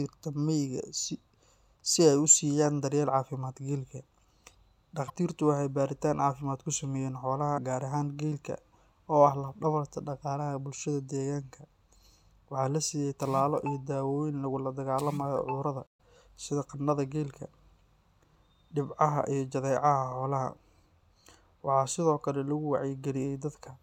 dirtay miyiga si ay u siiyaan daryeel caafimaad geelka. Dhaqaatiirtu waxay baaritaan caafimaad ku sameeyeen xoolaha, gaar ahaan geelka oo ah laf dhabarta dhaqaalaha bulshada deegaanka. Waxaa la siiyay tallaalo iyo daawooyin lagula dagaalamayo cudurrada sida qandhada geelka, dhibcaha iyo jadeecada xoolaha. Waxaa sidoo kale lagu wacyigeliyay dadka